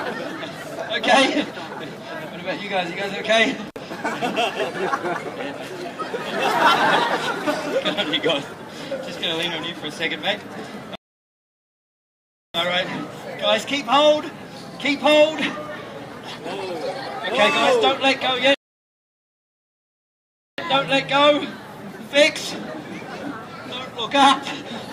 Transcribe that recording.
okay. What about you guys? You guys okay? on you guys. Just going to lean on you for a second, mate. All right. Guys, keep hold. Keep hold. Okay, guys, don't let go yet. Don't let go. Fix. Don't look up.